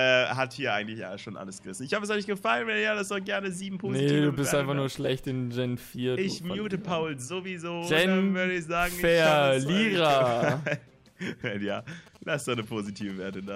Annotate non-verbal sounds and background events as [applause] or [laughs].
äh, hat hier eigentlich ja schon alles gerissen. Ich hoffe, es hat euch gefallen. Wenn ja, das doch gerne 7 positive Nee, du bist einfach nur schlecht in Gen 4. Ich mute Paul sowieso. Gen würde ich sagen, Verlierer. [laughs] ja, lasst doch eine positive Werte da.